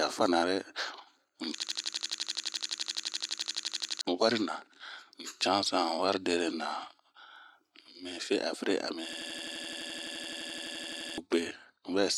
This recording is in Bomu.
yafana dɛ, un wari na, n'cansan un wari deree na, mi fe afere ami gue, un vɛse